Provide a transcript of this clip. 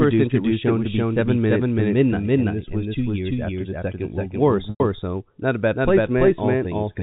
first introduced, it was shown to be seven minutes to midnight, and this was two years after the Second World War, so not a bad placement, all things